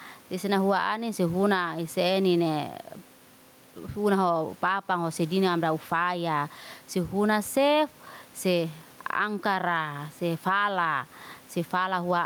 esena hua anin sefuna ese nine. Funa ho papango sedinik amra ufaya. Se funa sef. Se angkara, se fala. Sefala hua